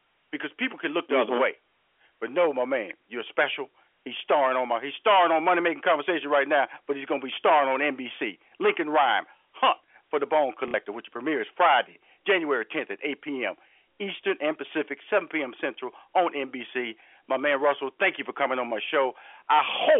because people can look the mm-hmm. other way. But no, my man, you're special. He's starring on my he's starring on Money Making Conversation right now, but he's gonna be starring on NBC. Lincoln Rhyme, Hunt for the Bone Collector, which premieres Friday, January 10th at 8 p.m. Eastern and Pacific, 7 p.m. Central on NBC. My man Russell, thank you for coming on my show. I hope